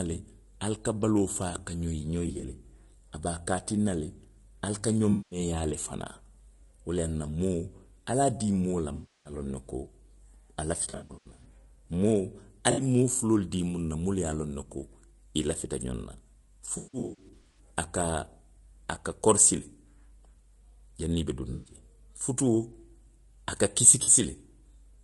le lai ka baloo faa ka ňoŋ ňoŋ ye le. A be a, a ka tinna le. ali ka ňoŋ meeyaa le fanaŋ. Wo leyaŋ na moo. ali a dii moo la loŋ ne ko a lafita muŋ na. Moo, ali moo fuloolu dii muŋ na, muunu ye a loŋ ne ko i lafita ňoŋ na. Futuo, a ka, a ka korosi le, janniŋ i be duŋ na Futuo, a ka kisi kisi le,